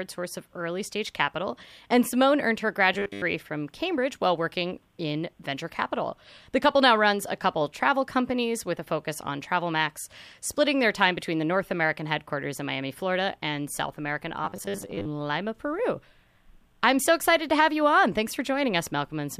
source of early stage capital. And Simone earned her graduate degree from Cambridge while working in venture capital. The couple now runs a couple travel companies with a focus on travel max, splitting their time between the North American headquarters in Miami, Florida, and South American offices in Lima, Peru. I'm so excited to have you on. Thanks for joining us, Malcolm and